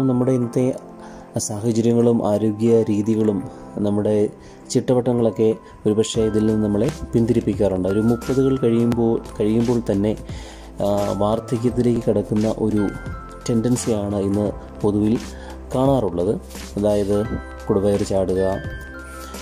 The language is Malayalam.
നമ്മുടെ ഇന്നത്തെ സാഹചര്യങ്ങളും ആരോഗ്യ രീതികളും നമ്മുടെ ചിട്ടവട്ടങ്ങളൊക്കെ ഒരുപക്ഷെ ഇതിൽ നിന്ന് നമ്മളെ പിന്തിരിപ്പിക്കാറുണ്ട് ഒരു മുപ്പതുകൾ കഴിയുമ്പോൾ കഴിയുമ്പോൾ തന്നെ വാർദ്ധക്യത്തിലേക്ക് കടക്കുന്ന ഒരു ടെൻഡൻസിയാണ് ഇന്ന് പൊതുവിൽ കാണാറുള്ളത് അതായത് കുടുവയർ ചാടുക